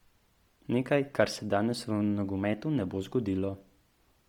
Nekaj, kar se danes v nogometu ne bo zgodilo.